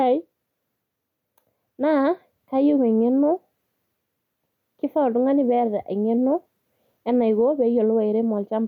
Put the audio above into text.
naa Kayieu eng'eno, kifaa oltungani peeta eng'eno enaiko pee eyiolou airemok olchampa